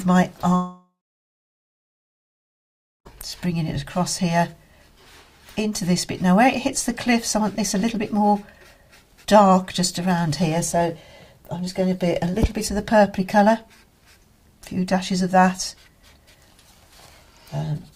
my arm Just bringing it across here into this bit. Now where it hits the cliffs, I want this a little bit more dark just around here. So I'm just going to be a little bit of the purpley colour, a few dashes of that. Um,